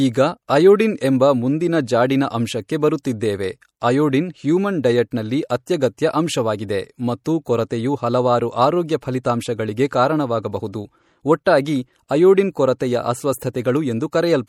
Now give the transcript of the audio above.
ಈಗ ಅಯೋಡಿನ್ ಎಂಬ ಮುಂದಿನ ಜಾಡಿನ ಅಂಶಕ್ಕೆ ಬರುತ್ತಿದ್ದೇವೆ ಅಯೋಡಿನ್ ಹ್ಯೂಮನ್ ಡಯಟ್ ನಲ್ಲಿ ಅತ್ಯಗತ್ಯ ಅಂಶವಾಗಿದೆ ಮತ್ತು ಕೊರತೆಯು ಹಲವಾರು ಆರೋಗ್ಯ ಫಲಿತಾಂಶಗಳಿಗೆ ಕಾರಣವಾಗಬಹುದು ಒಟ್ಟಾಗಿ ಅಯೋಡಿನ್ ಕೊರತೆಯ ಅಸ್ವಸ್ಥತೆಗಳು ಎಂದು